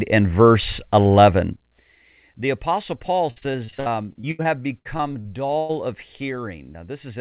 in verse 11. The Apostle Paul says, um, You have become dull of hearing. Now, this is